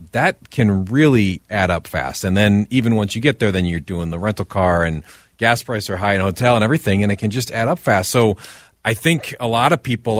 that can really add up fast. And then even once you get there, then you're doing the rental car and gas prices are high and hotel and everything. And it can just add up fast. So I think a lot of people